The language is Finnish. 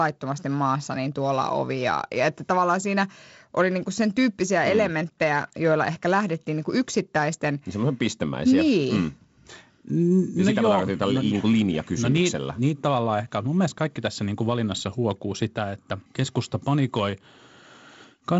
laittomasti maassa, niin tuolla ovi. Ja, ja että tavallaan siinä oli niin kuin sen tyyppisiä mm. elementtejä, joilla ehkä lähdettiin niin kuin yksittäisten. Niin semmoisen pistemäisiä. Niin. Mm. mm. Ja no sitä joo, tarkoitin tällä no, niin kuin linjakysymyksellä. No niin, niin tavallaan ehkä. Mun mielestä kaikki tässä niin kuin valinnassa huokuu sitä, että keskusta panikoi